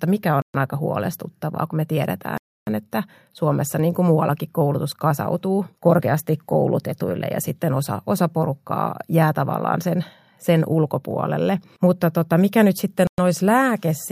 mikä on aika huolestuttavaa, kun me tiedetään, että Suomessa niin kuin muuallakin koulutus kasautuu korkeasti koulutetuille ja sitten osa, osa porukkaa jää tavallaan sen sen ulkopuolelle. Mutta tota, mikä nyt sitten olisi lääke